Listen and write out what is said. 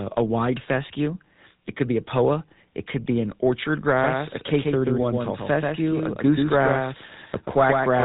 a wide fescue, it could be a poa, it could be an orchard grass, a K31 tall fescue, a goose grass, a quack